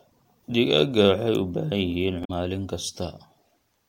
Digaagga waxay u baahan yihiin maalin kasta.